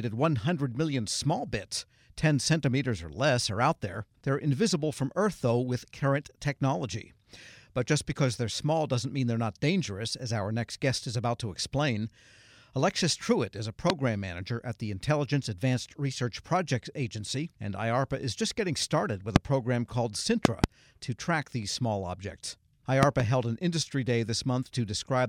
100 million small bits, 10 centimeters or less, are out there. They're invisible from Earth, though, with current technology. But just because they're small doesn't mean they're not dangerous, as our next guest is about to explain. Alexis Truitt is a program manager at the Intelligence Advanced Research Projects Agency, and IARPA is just getting started with a program called Sintra to track these small objects. IARPA held an industry day this month to describe